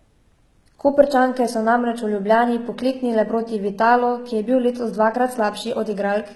Koprčanke so namreč v Ljubljani pokleknile proti Vitalu, ki je bil letos dvakrat slabši od igralk